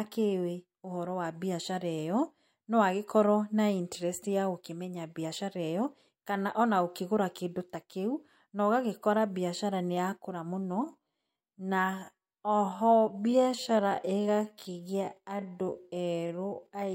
ndarakĩuwĩ ũhoro wa mbiacara iyo no agĩkorwo na [ccs]interest ya gũkĩmenya mbiacara ĩyo kana gũkĩgũra kĩndũ ta kĩu nogagĩkũra mbiacara nĩyagĩkũra mũno na oho mbiacara ĩgakĩgĩa andũ erũ